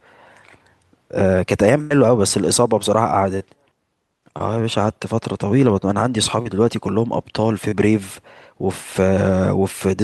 آه كانت ايام حلوه قوي بس الاصابه بصراحه اه يا باشا قعدت فترة طويلة بط- انا عندي صحابي دلوقتي كلهم ابطال في بريف وفي آه، وفي